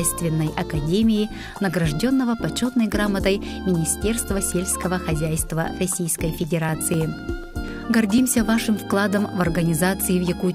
академии, награжденного почетной грамотой Министерства сельского хозяйства Российской Федерации гордимся вашим вкладом в организации в Якутии